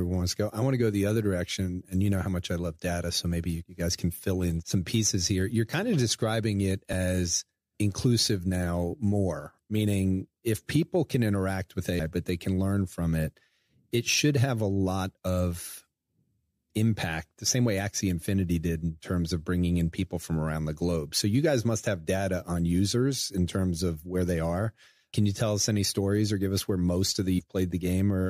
wants to go, I want to go the other direction. And you know how much I love data. So maybe you guys can fill in some pieces here. You're kind of describing it as inclusive now more, meaning if people can interact with AI, but they can learn from it, it should have a lot of impact the same way Axie Infinity did in terms of bringing in people from around the globe. So you guys must have data on users in terms of where they are can you tell us any stories or give us where most of the have played the game are